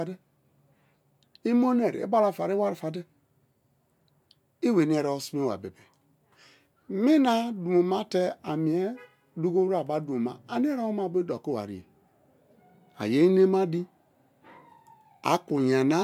fate, imonoi ibalafai iwari fate. I weni erebo sime bari bebe-e mina dumo ma te amie dugowere bo dumoma ane erebo amabo idoki wariye. Aye̱ inemadin, a kun yana,